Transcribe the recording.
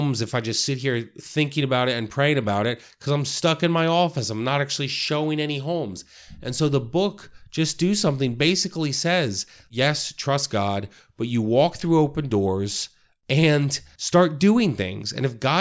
homes if I just sit here thinking about it and praying about it because I'm stuck in my office. I'm not actually showing any homes. And so the book, Just Do Something, basically says yes, trust God, but you walk through open doors and start doing things. And if God